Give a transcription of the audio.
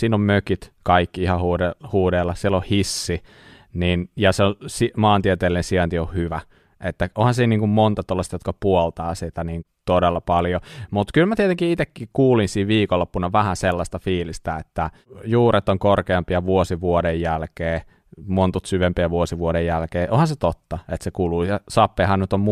Siinä on mökit kaikki ihan huude, huudella, siellä on hissi, niin, ja se on, si, maantieteellinen sijainti on hyvä. Että onhan siinä niin kuin monta tuollaista, jotka puoltaa sitä niin todella paljon. Mutta kyllä mä tietenkin itsekin kuulin siinä viikonloppuna vähän sellaista fiilistä, että juuret on korkeampia vuosi vuoden jälkeen, montut syvempiä vuoden jälkeen. Onhan se totta, että se kuuluu Ja Sappehan nyt on